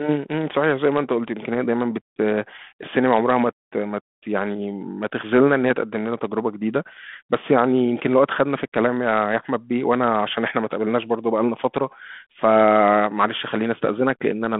امم أمم، صحيح زي ما انت قلت يمكن هي دايما بت السينما عمرها ما ت... ما ت... يعني ما تخذلنا ان هي تقدم لنا تجربه جديده بس يعني يمكن لو اتخدنا في الكلام يا يا احمد بيه وانا عشان احنا ما تقابلناش برضو بقالنا فتره فمعلش خليني استاذنك لان انا